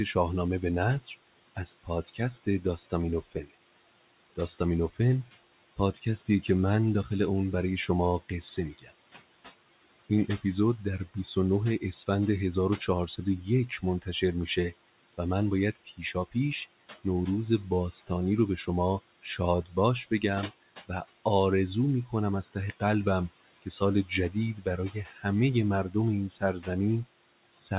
شاهنامه به نصر از پادکست داستامینوفنه داستامینوفن پادکستی که من داخل اون برای شما قصه میگم این اپیزود در 29 اسفند 1401 منتشر میشه و من باید پیشا پیش نوروز باستانی رو به شما شاد باش بگم و آرزو می کنم از ته قلبم که سال جدید برای همه مردم این سرزمین سرشار